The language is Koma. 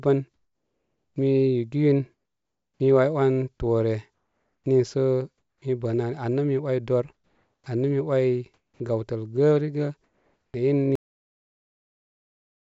bəybən, i yūgiyun mi wai wan toore niisə mi reyre wawogə zani gbakə ryə niisə i re mi bəsə gə tom sə ani mi rato, mi bəybən, mi yugiyun. Mi waywan toore nii sə mi bənə an nə mi way dor, an nə mi way gawtəl gərigə nə' in